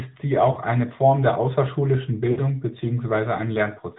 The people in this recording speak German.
ist sie auch eine Form der außerschulischen Bildung beziehungsweise ein Lernprozess.